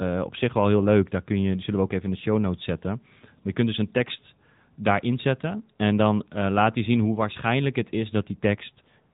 op zich wel heel leuk. Daar kun je, die zullen we ook even in de show notes zetten. Maar je kunt dus een tekst daarin zetten. En dan laat hij zien hoe waarschijnlijk het is dat die tekst